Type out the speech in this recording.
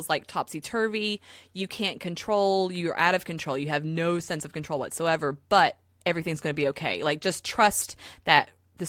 like topsy turvy. You can't control. You're out of control. You have no sense of control whatsoever, but everything's going to be okay. Like, just trust that this